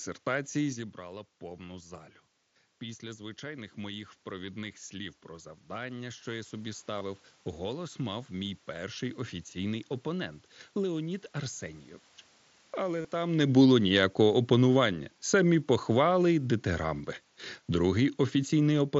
дисертації зібрала повну залю. Після звичайних моїх провідних слів про завдання, що я собі ставив, голос мав мій перший офіційний опонент Леонід Арсенійович. Але там не було ніякого опонування, самі похвали й дитирамби. Другий офіційний